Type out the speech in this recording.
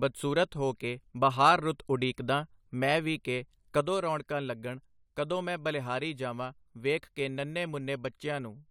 ਬਦਸੂਰਤ ਹੋ ਕੇ ਬਹਾਰ ਰੁੱਤ ਉਡੀਕਦਾਂ ਮੈਂ ਵੀ ਕਿ ਕਦੋ ਰੌਣਕਾਂ ਲੱਗਣ , ਕਦੋ ਮੈ ਬਲਿਹਾਰੀ ਜਾਵਾਂ ਵੇਖ ਕੇ ਨੰਨ੍ਹੇ ਮੁੰਨ੍ਹੇਂ ਬੱਚਿਆਂ ਨੂੰ .